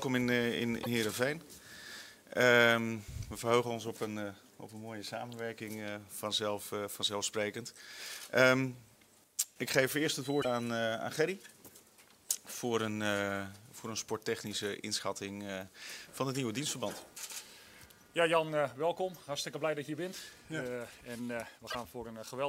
Welkom, in, eh, in, Heerenveen. Ehm, we verheugen ons op een, op een mooie samenwerking vanzelf, vanzelfsprekend. Ehm, ik geef eerst het woord aan, aan Gerry voor een, voor een sporttechnische inschatting van het nieuwe dienstverband. Ja, Jan, welkom. Hartstikke blij dat je hier bent. en we gaan voor een geweldige